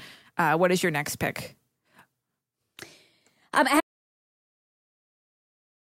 Uh, what is your next pick? Um, I have